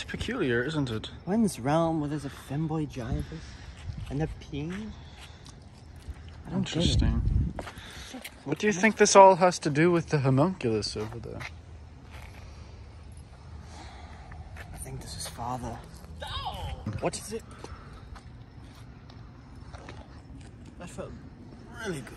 peculiar, isn't it? When's realm where there's a femboy giantess. And the ping? Interesting. What do you think this all has to do with the homunculus over there? I think this is father. No! What is it? That felt really